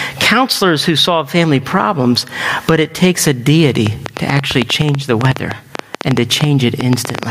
counselors who solve family problems, but it takes a deity to actually change the weather and to change it instantly.